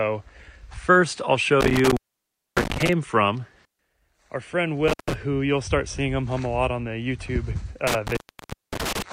So first I'll show from. Our friend Will, who you'll start seeing him hum a lot on the YouTube uh,